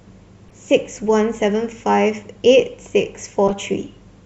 six one seven five eight six four three